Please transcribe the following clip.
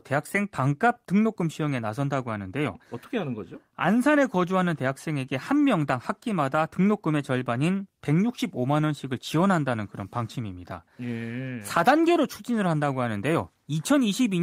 대학생 반값 등록금 시행에 나선다고 하는데요. 어떻게 하는 거죠? 안산에 거주하는 대학생에게 한 명당 학기마다 등록금의 절반인 165만 원씩을 지원한다는 그런 방침입니다. 예. 4단계로 추진을 한다고 하는데요. 2022년